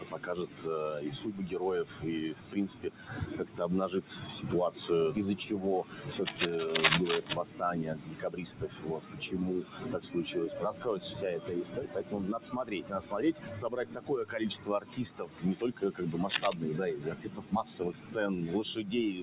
покажет э, и судьбы героев, и, в принципе, как-то обнажит ситуацию, из-за чего все-таки э, было это восстание декабристов, вот, почему так случилось. Раскроется вся эта история, поэтому надо смотреть, надо смотреть, собрать такое количество артистов, не только как бы масштабных, да, и артистов массовых сцен, лошадей и